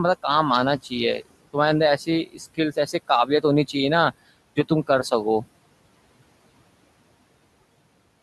मतलब काम आना चाहिए तुम्हारे अंदर ऐसी स्किल्स ऐसी काबिलियत होनी चाहिए ना जो तुम कर सको